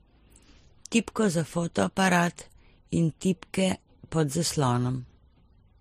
Tipko za fotoaparat in tipke pod zaslonom.